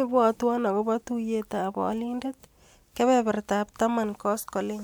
ibwatwa akobo tuiyetap alindet kebebertap taman koskoliny.